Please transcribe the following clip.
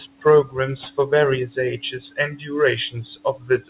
programs for various ages and durations of visit.